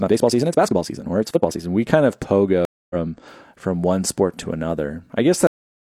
not baseball season, it's basketball season or it's football season. We kind of pogoed from from one sport to another. I guess that's